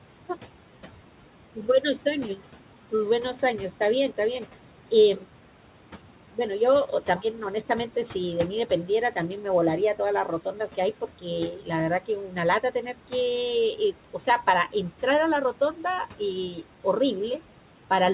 Sus buenos años. Sus buenos años. Está bien, está bien. Em, Bueno, yo o- también, honestamente, si de mí dependiera, también me volaría todas las rotondas que hay, porque la verdad que una lata tener que, eh, o sea, para entrar a la rotonda, y horrible, para